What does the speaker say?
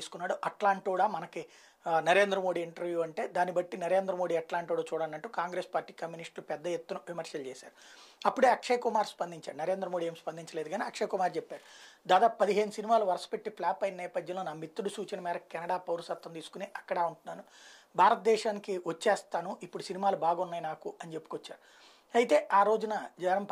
తీసుకున్నాడు అట్లాంటోడా మనకి నరేంద్ర మోడీ ఇంటర్వ్యూ అంటే దాన్ని బట్టి నరేంద్ర మోడీ ఎట్లాంటోడో చూడండి అంటూ కాంగ్రెస్ పార్టీ కమ్యూనిస్టులు పెద్ద ఎత్తున విమర్శలు చేశారు అప్పుడే అక్షయ్ కుమార్ స్పందించాడు నరేంద్ర మోడీ ఏం స్పందించలేదు కానీ అక్షయ్ కుమార్ చెప్పారు దాదాపు పదిహేను సినిమాలు వరుసపెట్టి ఫ్లాప్ అయిన నేపథ్యంలో నా మిత్రుడు సూచన మేరకు కెనడా పౌరసత్వం తీసుకుని అక్కడ ఉంటున్నాను భారతదేశానికి వచ్చేస్తాను ఇప్పుడు సినిమాలు బాగున్నాయి నాకు అని చెప్పుకొచ్చారు అయితే ఆ రోజున జ్వరం